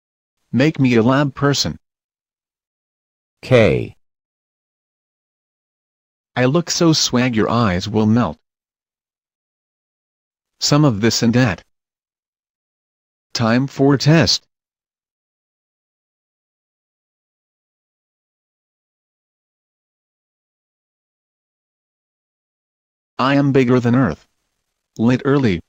Make me a lab person. K. I look so swag your eyes will melt. Some of this and that. Time for test. I am bigger than Earth. early.